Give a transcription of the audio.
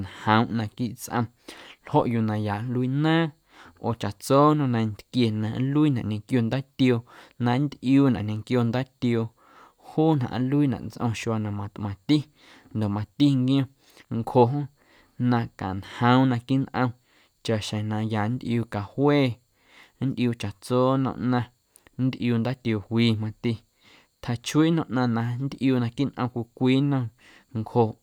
cañjoomꞌ naquiiꞌ tsꞌom ljoꞌ yuu na ya nluii naaⁿ oo chaꞌtso nnom nantquie na nluiinaꞌ ñequio ndaatioo na nntꞌiuunaꞌ ñequio ndaatioo juunaꞌ nluiinaꞌ tsꞌom xuaa na matꞌmaⁿti ndoꞌ mati niom ncjo jom na cañjoom naquiiꞌ nꞌom chaꞌxjeⁿ na ya nntꞌiuu cajue nntꞌiuu chaꞌtso nnom ꞌnaⁿ nntꞌiuu ndaatioo wi mati tjachuiiꞌ nnom ꞌnaⁿ na nntꞌiuu naquiiꞌ nꞌom cwii cwii nnom ncjo